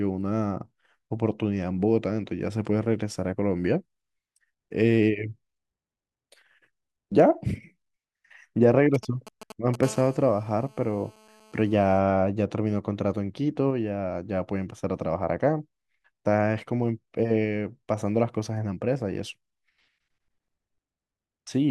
una oportunidad en Bogotá, entonces ya se puede regresar a Colombia. Eh, ya. Ya regresó. No Ha empezado a trabajar, pero, pero ya, ya terminó contrato en Quito, ya, ya puede empezar a trabajar acá. Está, es como em, eh, pasando las cosas en la empresa y eso. Sí,